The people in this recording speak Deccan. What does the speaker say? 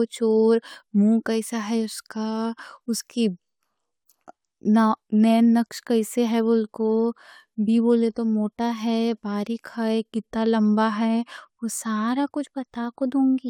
چور، مُون کیسا ہے اس کا، اس کے نقش کیسے ہے، وہ کو بھی بولے تو موٹا ہے، باریک ہے، کتنا لمبا ہے، وہ سارا کچھ بتا کو دوں گی۔